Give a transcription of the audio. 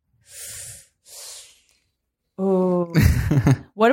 Oh. what